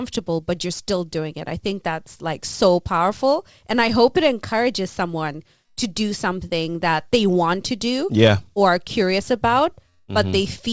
uncomfortable but you're still doing it i think that's like so powerful and i hope it encourages someone to do something that they want to do yeah. or are curious about, but mm-hmm. they